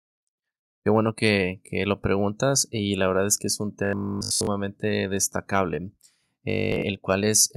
Qué bueno que, lo preguntas y la verdad es que es un tema sumamente destacable, eh, el cual es